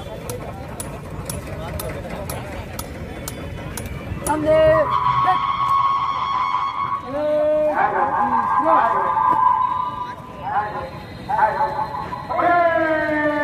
हमने